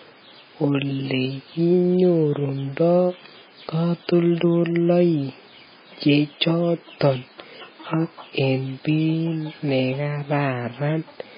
olekinuorundoi katolondaik chechoton ak en Beit nekararan